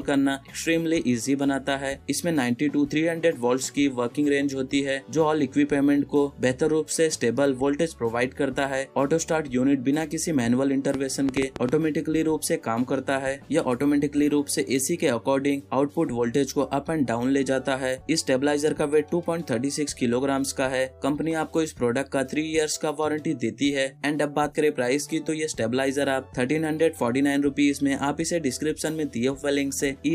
करना extremely easy बनाता है इसमें 90 टू थ्री हंड्रेड की वर्किंग रेंज होती है जो ऑल इक्विपमेंट को बेहतर रूप से स्टेबल वोल्टेज प्रोवाइड करता है ऑटो स्टार्ट यूनिट बिना किसी मैनुअल इंटरवेशन के ऑटोमेटिकली रूप से काम करता है यह ऑटोमेटिकली रूप से एसी के अकॉर्डिंग आउटपुट वोल्टेज को अप एंड डाउन ले जाता है इस स्टेबलाइजर का वेट 2.36 किलोग्राम्स का है कंपनी आपको इस प्रोडक्ट का थ्री इयर्स का वारंटी देती है एंड अब बात करें प्राइस की तो ये स्टेबलाइजर आप thirteen hundred forty nine rupees में आप इसे डिस्क्रिप्शन में दिए हुए लिंक से